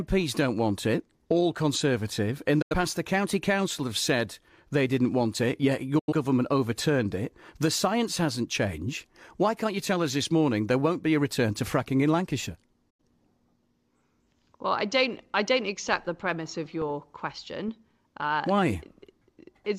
MPs don't want it, all Conservative. In the past, the County Council have said they didn't want it, yet your government overturned it. The science hasn't changed. Why can't you tell us this morning there won't be a return to fracking in Lancashire? Well, I don't, I don't accept the premise of your question. Uh, Why? It's